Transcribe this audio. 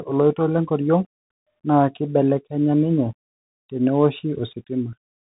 oloito lenkoriong naa keibelekenya ninye teneoshi ositima